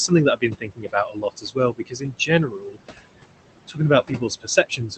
something that I've been thinking about a lot as well, because in general, you're talking about people's perceptions of Disney